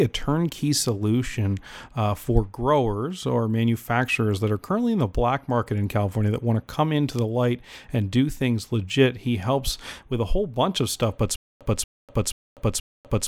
a turnkey solution uh, for growers or manufacturers that are currently in the black market in California that want to come into the light and do things legit. He helps with a whole bunch of stuff, but